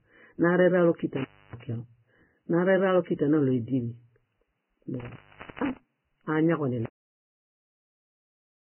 Nareraalo kíta bukielõ, nareraalo kíta naɭo édilin. Mbõ aañaġo niley.